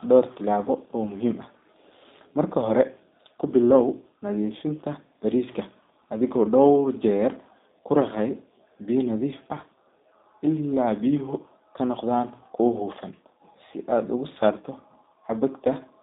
door tilaabo oo muhiim ah, marka hore kubiloow nadiifinta bariiska adhigo door jeer ku daqaaya biya nadiif ah ilaa biyahu kanoqdaan kuwa hufan, si aad ugu saarto xubunta